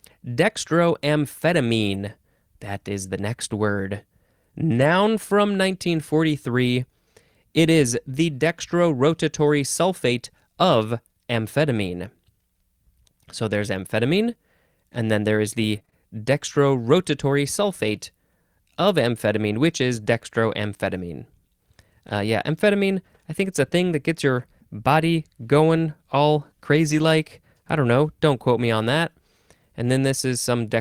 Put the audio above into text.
dextroamphetamine. That is the next word. Noun from 1943 it is the dextrorotatory sulfate of amphetamine. So there's amphetamine, and then there is the dextrorotatory sulfate of amphetamine, which is dextroamphetamine. Uh, yeah, amphetamine, I think it's a thing that gets your body going all crazy like. I don't know, don't quote me on that. And then this is some